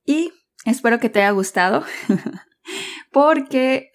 Y espero que te haya gustado, porque